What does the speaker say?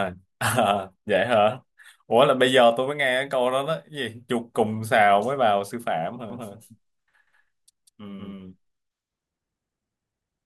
à, vậy hả? Ủa là bây giờ tôi mới nghe cái câu đó đó. Cái gì? Chuột cùng sào mới vào sư phạm hả? Ừ.